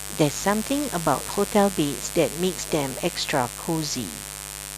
there's something about hotel beds that makes them extra cosy